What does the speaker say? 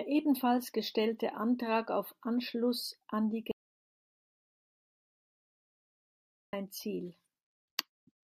ebenfalls gestellte Antrag auf Anschluss an die sein Ziel.